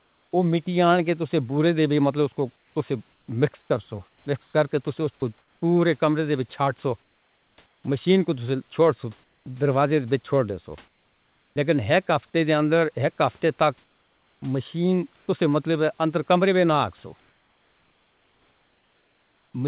او مٹی دے تُسے بورے دے او، مطلب اُسکو تُسے مِکس کر سو۔ مِکس کر کے تُسے اُسکو پورے کمروے دے بِچھاٹ سو۔ مشین کو چھوڑ سو۔ دروازے پر چھوڑ دو۔ لیکن ہفتے دے اندر اک ہفتہ تک مشین۔ تُسے مطلب اندر کمرے وچ نہ آؤ۔